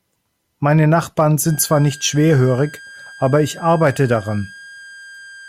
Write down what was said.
Meine Nachbarn sind zwar nicht schwerhörig, aber ich arbeite daran.